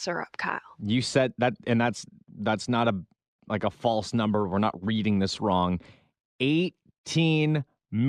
syrup, Kyle. You said that and that's that's not a like a false number. We're not reading this wrong. 18